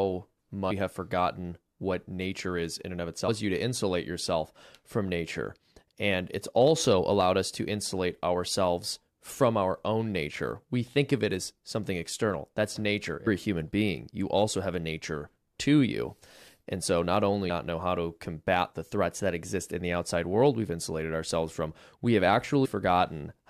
much we have forgotten what nature is in and of itself. you to insulate yourself from nature. And it's also allowed us to insulate ourselves from our own nature. We think of it as something external. That's nature, it's a human being, you also have a nature to you. And so, not only not know how to combat the threats that exist in the outside world we've insulated ourselves from, we have actually forgotten